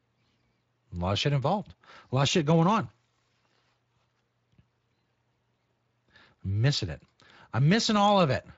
A lot of shit involved. A lot of shit going on. I'm missing it. I'm missing all of it. I